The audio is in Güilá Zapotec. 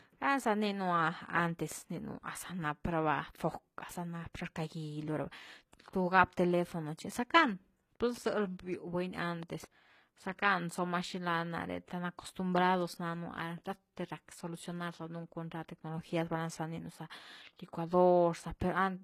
valna sa rninu ah, antes rninu, a za nap ra’va foc a za nap ra’va ni rckagi loo rava, tu gap teléfono chi, zackan pues zë biu buny antes, zackan somen xila ni, nare tan acostumbrados nanu nare rathe rack solucionar cun ra tecnologías, valna za gininu za licuador za, per aba,